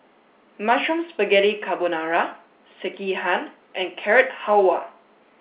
Mushroom Spaghetti Carbonara Sekihan and Carrot Halwa